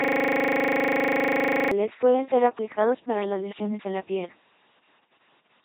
locales pueden ser aplicados para las lesiones en la piel.